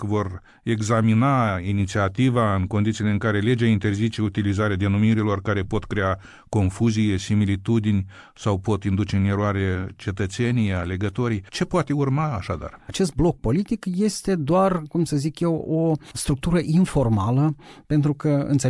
că vor examina inițiativa în condițiile în care legea interzice utilizarea denumirilor care pot crea confuzie, similitudini sau pot induce în eroare cetățenii, alegătorii? Ce poate urma așadar? Acest bloc politic este doar, cum să zic eu, o structură informală, pentru că